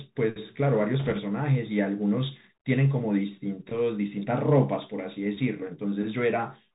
pues claro, varios personajes y algunos tienen como distintos, distintas ropas, por así decirlo. Entonces yo era